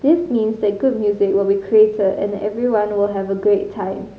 this means that good music will be created and that everyone will have a great time